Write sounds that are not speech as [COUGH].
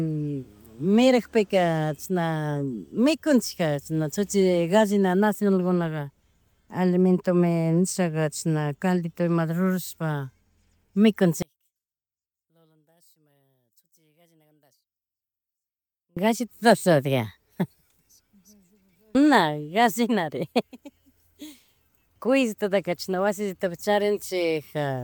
[NOISE] mirakpika [HESITATION] chashna [NOISE] mikunchika chashna chuchi, gallina nacionalkunaka alimentome nishaka chishna caldito imada rushapa mikunchika luluntash [HESITATION] ima chuchi gallinakunatash. Gallitutapish. [UNINTELLIGIBLE] [LAUGHS] Na gallinare, [LAUGHS] cuyisllituta chishna wasillitopi charinchikja,